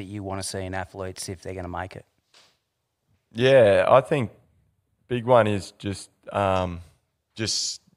that you want to see in athletes if they're going to make it? Yeah, I think big one is just um, just